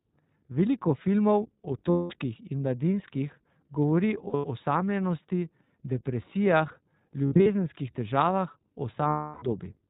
Veliko filmov, otroških in mladinskih, govori o osamljenosti, depresijah, ljubezenskih težavah, o samopodobi.